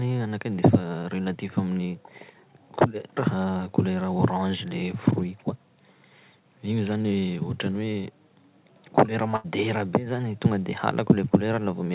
gn'anakay de fa relatif amin'ny couleu- kolera orange le fruit koa, igny zany ohatran'ny hoe kolera madera be zany e, tonga de halako le kolera laha vao